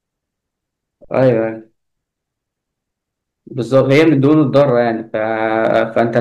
ايوه أيوة. بالظبط هي من الدهون الضاره يعني ف... فانت